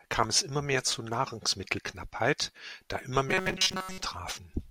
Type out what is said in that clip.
kam es immer mehr zur Nahrungsmittelknappheit, da immer mehr Menschen eintrafen.